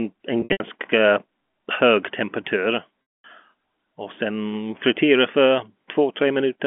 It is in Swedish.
en ganska hög temperatur. Och sen fritera för två, tre minuter